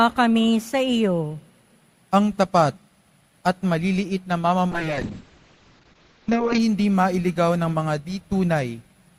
kami sa iyo. Ang tapat at maliliit na mamamayan, naway hindi mailigaw ng mga ditunay